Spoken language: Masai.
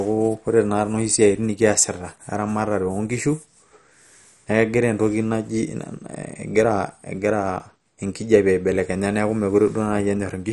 ore tenakata inoshi siatin nikiasita eramatare oonkishu negira entoki naji egira enkijape aibelekenya neeku meekure duo naaji enyorr inkishu